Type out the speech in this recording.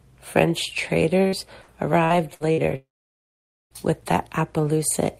French traders arrived later with the Appalousa